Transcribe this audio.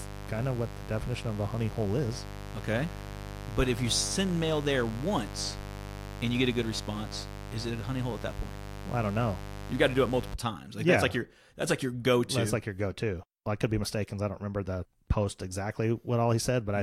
kind of what the definition of a honey hole is. Okay. But if you send mail there once and you get a good response, is it a honey hole at that point? Well, I don't know. You've got to do it multiple times. Like yeah. that's like your that's like your go to. That's like your go to. Well, I could be mistaken. I don't remember the post exactly what all he said, but mm-hmm.